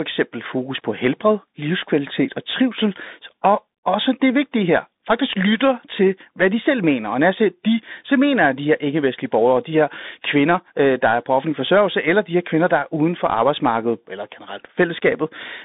eksempel fokus på helbred, livskvalitet og trivsel, og også det vigtige her, faktisk lytter til, hvad de selv mener. Og når jeg siger de, så mener jeg at de her ikke-vestlige borgere, de her kvinder, øh, der er på offentlig forsørgelse, eller de her kvinder, der er uden for arbejdsmarkedet, eller generelt fællesskabet.